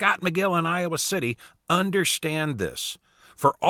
McGill in Iowa City understand this. For